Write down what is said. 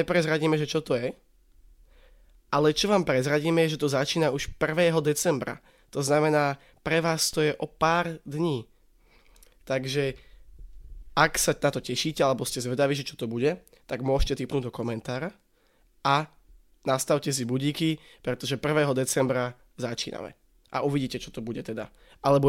neprezradíme, že čo to je, ale čo vám prezradíme, je, že to začína už 1. decembra. To znamená, pre vás to je o pár dní. Takže ak sa na to tešíte alebo ste zvedaví, že čo to bude, tak môžete typnúť do komentára a nastavte si budíky, pretože 1. decembra začíname a uvidíte, čo to bude teda. Alebo